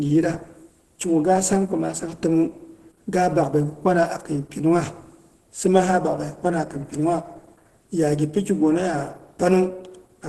giyira. Kigu ga saamko maasak təmu, ga bakbei gɨ kwana akin pinungha, si ma sa bakyei si kwana akin pinungnhaak ya gipi kigunaya panu. Ya